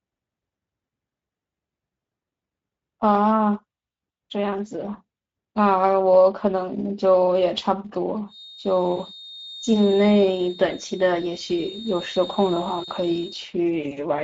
啊，这样子，那我可能就也差不多，就境内短期的，也许有时有空的话，可以去玩